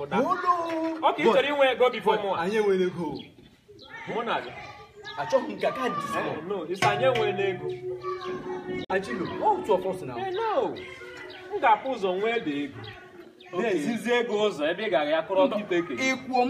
ọ ka ị ego bifo mụ anyị enwere mụ na no m ga ụzọ nwee dị ego na ego ụzọ ebe ị gara ya kụrụ ọgọ mpeke ịkwụọ